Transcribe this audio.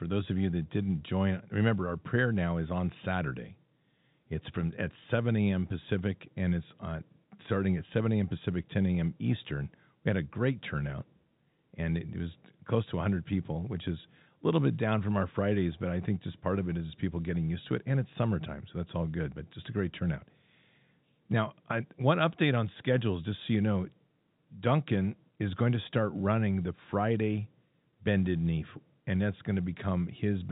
For those of you that didn't join, remember our prayer now is on Saturday. It's from at 7 a.m. Pacific, and it's uh, starting at 7 a.m. Pacific, 10 a.m. Eastern. We had a great turnout, and it was close to 100 people, which is a little bit down from our Fridays, but I think just part of it is people getting used to it, and it's summertime, so that's all good. But just a great turnout. Now, I, one update on schedules, just so you know, Duncan is going to start running the Friday bended knee, and that's going to become his